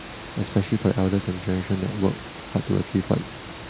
especially for the elders and the generation that worked hard to achieve what